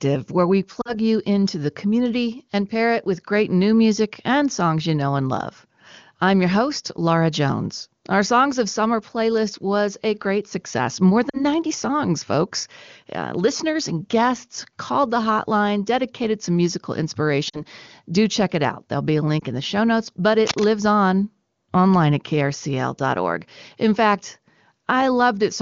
where we plug you into the community and pair it with great new music and songs you know and love. I'm your host, Laura Jones. Our Songs of Summer playlist was a great success. More than 90 songs, folks. Uh, listeners and guests called the hotline, dedicated some musical inspiration. Do check it out. There'll be a link in the show notes, but it lives on online at krcl.org. In fact, I loved it so